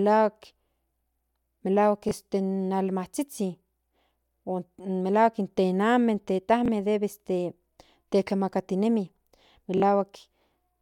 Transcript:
melahuak in almazhizhin melahuak in tename i t tetanme debe este tetlamakatenemi melahuak